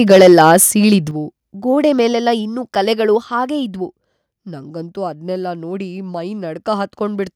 ಕಿಟಕಿಗಳೆಲ್ಲ ಸೀಳಿದ್ವು, ಗೋಡೆ ಮೇಲೆಲ್ಲ ಇನ್ನೂ ಕಲೆಗಳು ಹಾಗೇ ಇದ್ವು.. ನಂಗಂತೂ ಅದ್ನೆಲ್ಲ ನೋಡಿ ಮೈ ನಡ್ಕ ಹತ್ಕೊಂಬಿಡ್ತು.